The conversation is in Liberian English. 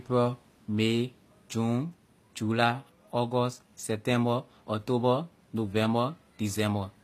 april may june july august september october november december